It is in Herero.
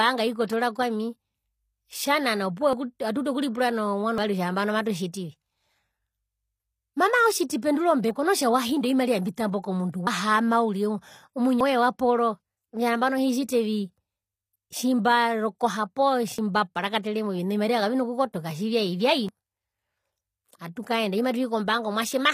ombaanga aikotoora kwami tjanana opuwo atutu okuripura nomwano outjavari kutja nambano matutjitivi. Mama otjiti pendura ombepo konoo tja wahindi ovimariva mbitambo komundu wahaama uriri omwinyo woye waporo ami etja nambano hitjitevi tjimbarokoha poo tjimbaparakatere movina ovimariva kavina kukotoka tjivyai vyai nu, tjimatwii kombaanga omwatje